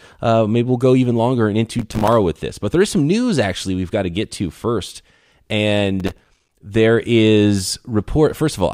uh, maybe we'll go even longer and into tomorrow with this, but there is some news actually we've got to get to first. And there is report. First of all,